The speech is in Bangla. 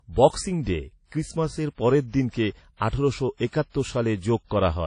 বক্সিং ডে, ক্রিসমাসের পরের দিনকে, আঠারোশো একাত্তর সালে যোগ করা